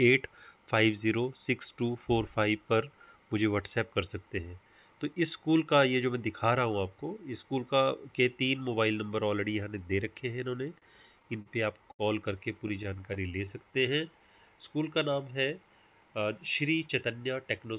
eight five zero six two four five पर मुझे WhatsApp कर सकते हैं तो इस स्कूल का ये जो मैं दिखा रहा हूँ आपको इस स्कूल का के तीन मोबाइल नंबर ऑलरेडी यहाँ ने दे रखे हैं इन्होंने इन पर आप कॉल करके पूरी जानकारी ले सकते हैं स्कूल का नाम है श्री चैतन्या टेक्नो